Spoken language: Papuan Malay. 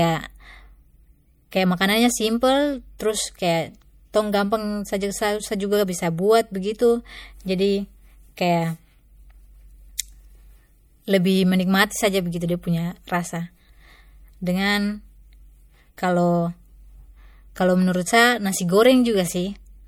kaya, kaya makanannya simpel trus kaya tong gampang saja sa-sa juga bisa buat begitu jadi kaya, lebih menikmati saja begitu de punya rasa, dengan kalo kalo menurut sa nasi goreng juga sih